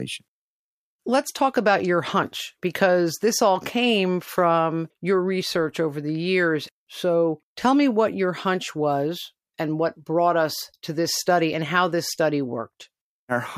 Let's talk about your hunch because this all came from your research over the years. So tell me what your hunch was and what brought us to this study and how this study worked. Our